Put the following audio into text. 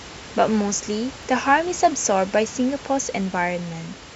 but mostly the harm is absorbed by Singapore's environment